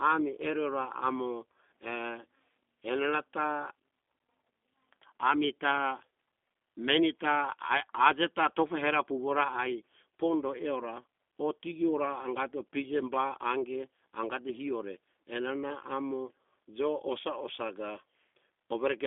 ami eora amo err erarata amita meni ta ai ajeta tofo hera puvora ai pondo eora oh tigiora angato pije ba ange angato hiore enana amo jo osa - osa ja overeketo